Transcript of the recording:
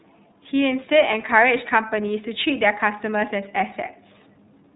he instead encouraged companies to treat their customers as assets